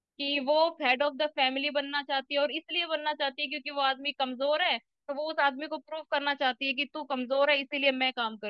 कि वो head of the family बनना चाहती है और इसलिए बनना चाहती है क्योंकि वो आदमी कमजोर है तो वो उस आदमी को प्रूव करना चाहती है कि तू कमजोर है इसीलिए मैं काम कर